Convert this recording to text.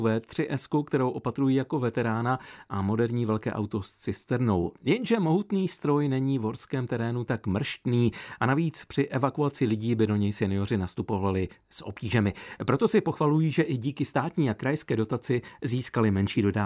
V3S, kterou opatrují jako veterána a moderní velké auto s cisternou. Jenže mohutný stroj není v horském terénu tak mrštný a navíc při evakuaci lidí by do něj seniori nastupovali s obtížemi. Proto si pochvalují, že i díky státní a krajské dotaci získali menší